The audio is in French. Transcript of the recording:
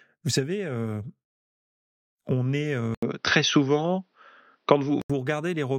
Vous savez, euh, on est euh, très souvent, quand vous, vous regardez les